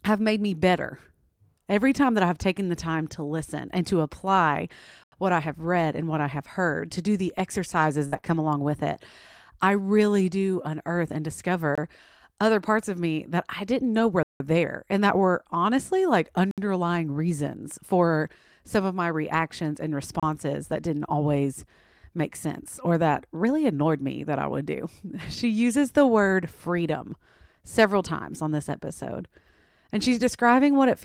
have made me better every time that I've taken the time to listen and to apply what I have read and what I have heard, to do the exercises that come along with it, I really do unearth and discover other parts of me that I didn't know were there and that were honestly like underlying reasons for some of my reactions and responses that didn't always make sense or that really annoyed me that I would do. she uses the word freedom several times on this episode. And she's describing what it